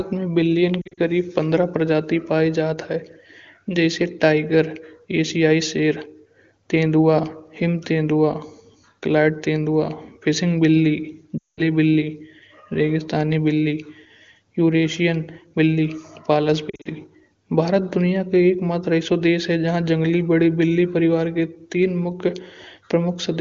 में बिलियन की करीब पंद्रह प्रजाति पाई जात है। जैसे टाइगर एशियाई, शेर, तेंदुआ, हिम तेंदुआ, क्लार्ड तेंदुआ, फिशिंग बिल्ली, जंगली बिल्ली रेगिस्तानी बिल्ली, यूरोसियन बिल्ली। भारत दुनिया के एक मात्र ऐसो देश है जहां जंगली बड़ी बिल्ली परिवार के तीन मुख्य सदस्य